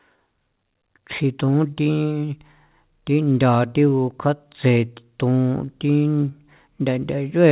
chitoon jun thi thi ntha thigu catse thiton thi ntha nthayue